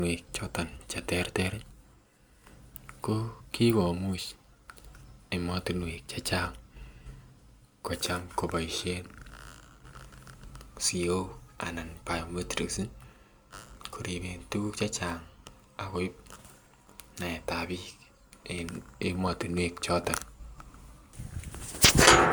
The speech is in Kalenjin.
Che terter ko ki komuch emotinwek Che Chang kocham koboisien siok anan biometrics koriben tuguk Che Chang akoib naet ab bik en emotinwek choton